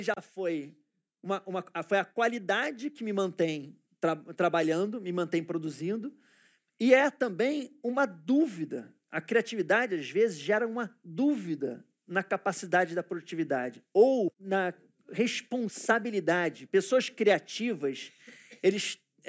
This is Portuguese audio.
já foi uma, uma, foi a qualidade que me mantém tra trabalhando, me mantém produzindo. E é também uma dúvida. A criatividade, às vezes, gera uma dúvida na capacidade da produtividade ou na responsabilidade. Pessoas criativas, eles,